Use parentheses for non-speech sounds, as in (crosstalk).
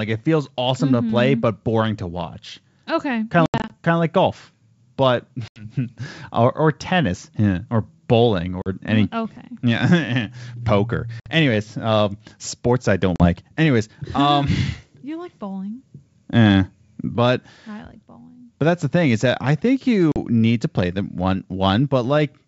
Like it feels awesome mm-hmm. to play, mm-hmm. but boring to watch. Okay. Kind of yeah. like kind of like golf, but (laughs) or, or, tennis (laughs) or bowling or any mm, okay (laughs) yeah poker. Anyways, um, sports I don't like. Anyways, um, you like bowling? Eh, but I like but that's the thing is that I think you need to play them one one, but like